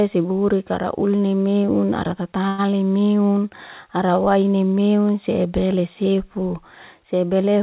siburika raulnime un ara tatale meun, ara waymeun, se ebeles sefu. Sebelehuan